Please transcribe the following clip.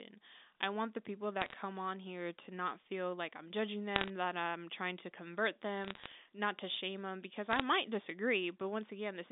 I want the people that come on here to not feel like I'm judging them, that I'm trying to convert them, not to shame them, because I might disagree. But once again, this